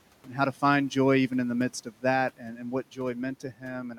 and how to find joy even in the midst of that and, and what joy meant to him. And